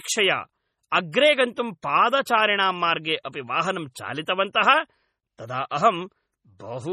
अग्रे गन्तुं पादचारिणां मार्गे अपि वाहनं चालितवन्तः तदा अहं बहु